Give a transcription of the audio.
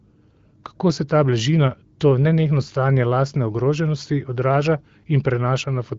Kako se ta bližina, to nenehno stanje lastne ogroženosti odraža in prenaša na